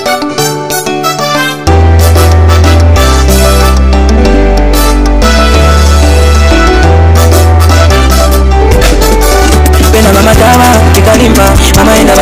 na mama taba ikalimba mama enda but